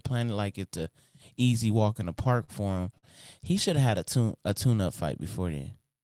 plan it like it's a easy walk in the park for him. He should have had a tune a tune up fight before then.